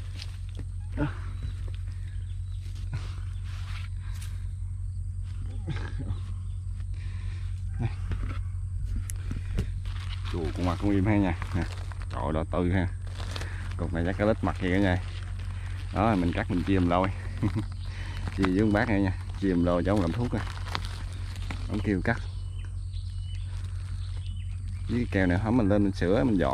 chùa cũng mặt cũng im ha nha trời đó tư ha cục này chắc có lít mặt gì cả nhà đó mình cắt mình chìm lôi chia với ông bác này nha chìm lôi cho ông làm thuốc rồi ông kêu cắt với cái kèo này hả mình lên mình sửa mình dọn